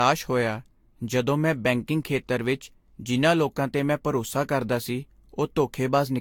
ਹੋਇਆ ਜਦੋਂ ਮੈਂ ਬੈਂਕਿੰਗ ਖੇਤਰ ਵਿੱਚ ਜਿਨ੍ਹਾਂ ਲੋਕਾਂ 'ਤੇ ਮੈਂ ਭਰੋਸਾ ਕਰਦਾ ਸੀ ਉਹ ਧੋਖੇਬਾਜ਼